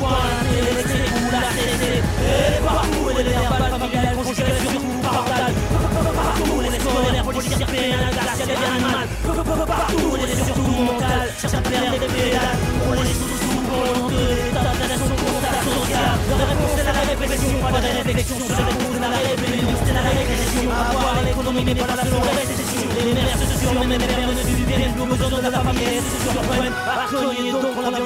voit c'est où la CC. Elle est partout, elle est verbale, familiale, conjugale et surtout parentale. Peu, peu partout, elle est scolaire, policière, pénale, glaciale et animale. Peu, peu partout, elle est surtout mentale, certains perdent des pédales pour les soucis l'état son constat social. La réponse est la répression, pas de réflexion sur les causes de la rébellion. C'était la régression. Avoir l'économie n'est pas la seule en récession. Les mères se surmènent, les pères ne subviennent plus aux besoins de la famille et se surprennent. À cogner donc quand la